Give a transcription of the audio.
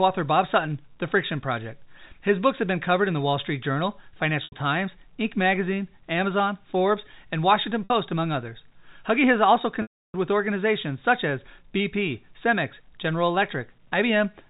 author Bob Sutton, The Friction Project. His books have been covered in the Wall Street Journal, Financial Times, Inc. magazine, Amazon, Forbes, and Washington Post, among others. Huggy has also consulted with organizations such as BP, Cemex, General Electric, IBM,